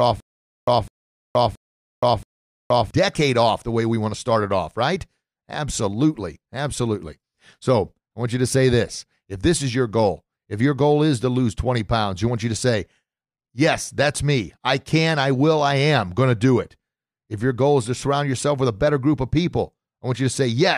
decade off the way we want to start it off, right? Absolutely. Absolutely. So I want you to say this. If this is your goal, if your goal is to lose 20 pounds, you want you to say, Yes, that's me. I can, I will, I am going to do it. If your goal is to surround yourself with a better group of people, I want you to say, Yes,